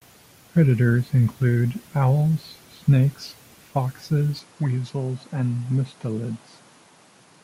Predators include owls, snakes, foxes, weasels, and mustelids.